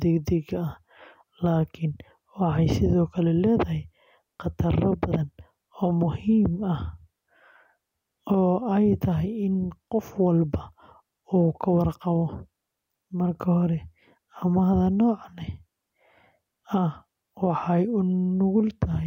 degdega ah, laakiin waxay sidoo kale leedahay khataro badan oo muhiim ah oo ay tahay in qof walba uu ka warqabo. Marka hore, amaahda noocan ah waxay u nugul tahay